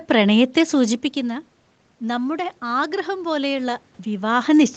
പ്രണയത്തെ സൂചിപ്പിക്കുന്ന, നമ്മുടെ ആഗ്രഹം പോലെയുള്ള വിവാഹനിശ്ചയ